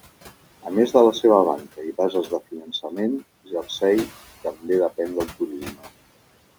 A més de la seva banca i bases de finançament, jersei també depèn del turisme.